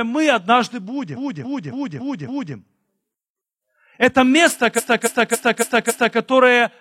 мы однажды будем. Это место, которое